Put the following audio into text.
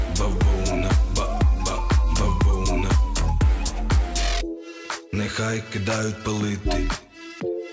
нехай кидають палити,